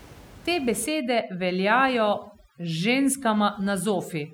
Te besede veljajo ženskama na zofi.